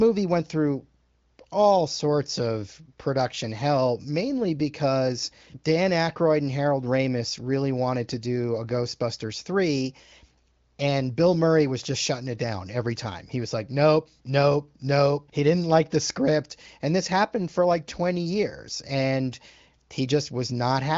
movie went through all sorts of production hell, mainly because Dan Aykroyd and Harold Ramis really wanted to do a Ghostbusters 3 and Bill Murray was just shutting it down every time. He was like, nope, nope, nope. He didn't like the script. And this happened for like 20 years. And he just was not